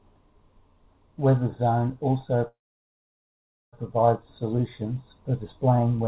Weatherzone also provides solutions for displaying